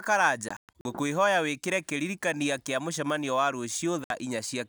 karanja ngũkwĩhoya wĩkĩre kĩririkania kĩa mũcemanio wa rũciũ thaa inya cia